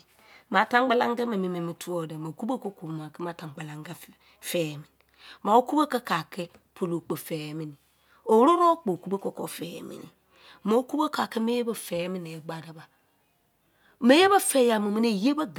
me, atangbala enge emu tuwu de, okubo ke koro ke tatangbala fe ma okubo ba ke, pulu kpo fe mene ororo kpo okubo ka femene ye me okubo ka ke me iye bo fe mene ye gba, me iye bo fe a mu mene iye bo